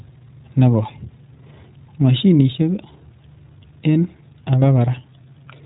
nekoi, moshinishek en abakora